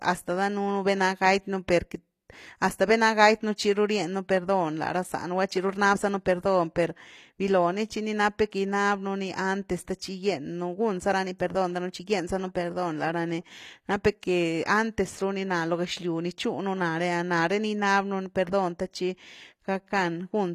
hasta danuunu vaná gaty nú per, hasta va´na gaty nú tchiru rien nú perdón la ra zá nú, gula tchiru rnab za nú perdón per viloo ni tchi ni nap nú que ginab nú ni antes the tchi gien nu, gun zara ni perdón danuun tchi gien zanu perdón lara ni, nap nú que antes ru ni, ná lo gëxlyw ni tchunu ni na, nare ni ginab nú perdón the tchi gackan gun